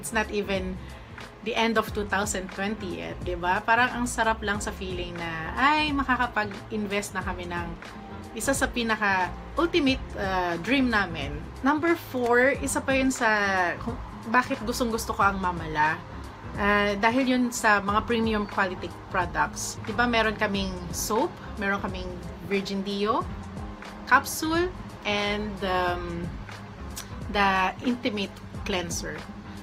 it's not even the end of 2020 yet, ba? Parang ang sarap lang sa feeling na, ay, makakapag-invest na kami ng isa sa pinaka ultimate uh, dream namin. Number four, isa pa yun sa bakit gustong gusto ko ang mamala? Uh, dahil yun sa mga premium quality products. Di ba meron kaming soap, meron kaming virgin deo, capsule, and um, the intimate cleanser.